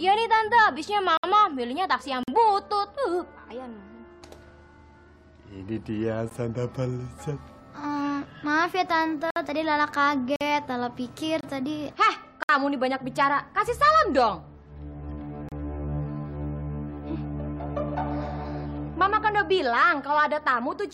Iya nih Tante, abisnya Mama milihnya taksi yang butut. Uh, payan. Ini dia Santa Balisan. Um, eh, maaf ya Tante, tadi Lala kaget. Lala pikir tadi... Heh, kamu nih banyak bicara. Kasih salam dong. Eh, mama kan udah bilang kalau ada tamu tuh